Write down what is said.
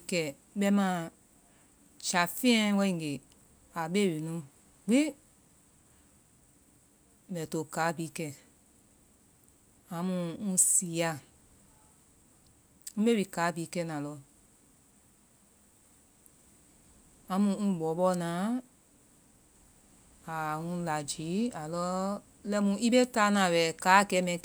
kɛ, bɛmaa jafeŋɛ waegee a bee wi nu gbi mbɛ to kaa bhii kɛ, amu ŋ siia mbe wi kaa bee kɛna lɔ, amu ŋ bɔ bɔɔ na a ŋ lajii a lɔɔ lɛimu i bee táana wɛ kaa kɛmɛɛ